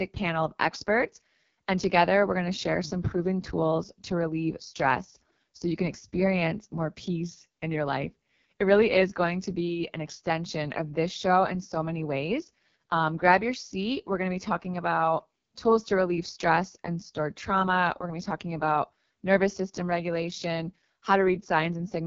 panel of experts. And together, we're going to share some proven tools to relieve stress so you can experience more peace in your life. It really is going to be an extension of this show in so many ways. Um, grab your seat. We're going to be talking about tools to relieve stress and stored trauma. We're going to be talking about nervous system regulation, how to read signs and